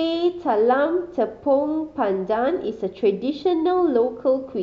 Kueh Talam Tepong Pandan is a traditional local